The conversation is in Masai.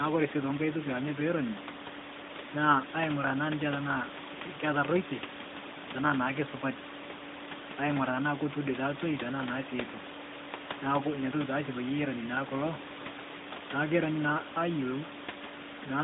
Naa kore sii nkae toki aanyo peironyi naa aing'uraa naa ninche tanaa ketaroite, tanaa naa keisupati, aing'uraa tanaa ketuudete atwai tanaa sii etu. Naaku inia toki tashi payie eronyi kulo naa keironyi naa ayelou naa